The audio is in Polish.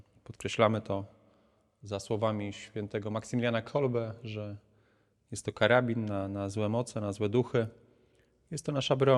Podkreślamy to za słowami świętego Maksymiliana Kolbe, że jest to karabin na, na złe moce, na złe duchy. Jest to nasza broń,